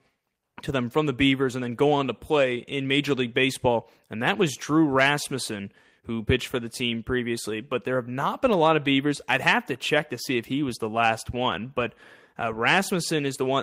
to them from the Beavers and then go on to play in Major League Baseball, and that was Drew Rasmussen, who pitched for the team previously. But there have not been a lot of Beavers. I'd have to check to see if he was the last one, but uh, Rasmussen is the one,